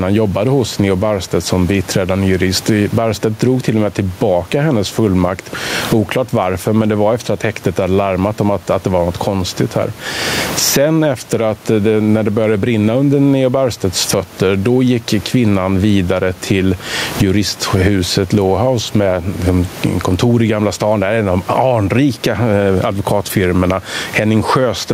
jobbade hos Neo Barstedt som biträdande jurist. Barstedt drog till och med tillbaka hennes fullmakt. Oklart varför, men det var efter att häktet hade larmat om att, att det var något konstigt här. Sen efter att det, när det började brinna under Neo Barstedts fötter, då gick kvinnan vidare till juristhuset Lawhouse med kontor i Gamla stan. Det är en av de anrika eh, advokatfirmorna. Henning Sjöströms